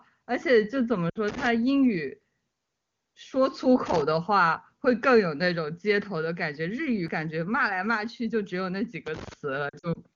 而且就怎么说，他英语说粗口的话会更有那种街头的感觉，日语感觉骂来骂去就只有那几个词了，就